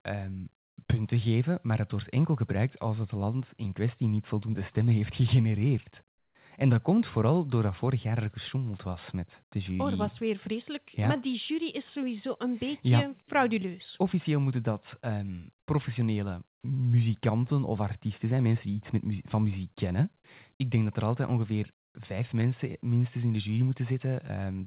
ehm, punten geven, maar dat wordt enkel gebruikt als het land in kwestie niet voldoende stemmen heeft gegenereerd. En dat komt vooral doordat vorig jaar er gesjoemeld was met de jury. Oh, dat was weer vreselijk. Maar die jury is sowieso een beetje frauduleus. Officieel moeten dat ehm, professionele muzikanten of artiesten zijn, mensen die iets met muziek, van muziek kennen. Ik denk dat er altijd ongeveer vijf mensen minstens in de jury moeten zitten, ehm,